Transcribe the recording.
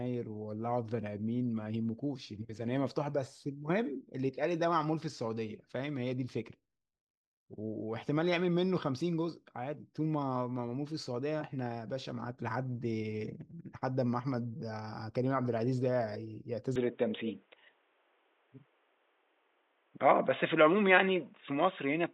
عماير ولعوا في بني ادمين ما يهمكوش الميزانيه مفتوحه بس المهم اللي اتقال ده معمول في السعوديه فاهم هي دي الفكره و- واحتمال يعمل منه 50 جزء عادي طول ما ما معمول في السعوديه احنا يا باشا معاك لحد لحد اما احمد آه، كريم عبد العزيز ده يعتزل التمثيل اه بس في العموم يعني في مصر هنا